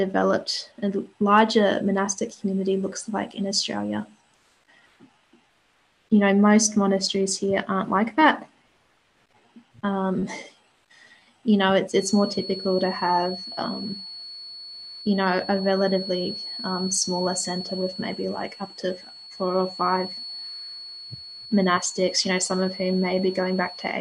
developed and larger monastic community looks like in Australia. You know, most monasteries here aren't like that. Um, you know, it's it's more typical to have, um, you know, a relatively um, smaller center with maybe like up to four or five monastics. You know, some of whom may be going back to